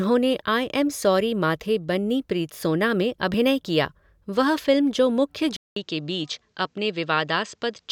उन्होंने I am sorry Mathe Banni Preethsona में अभिनय किया, वह फ़िल्म जो मुख्य जोड़ी के बीच अपने विवादास्पद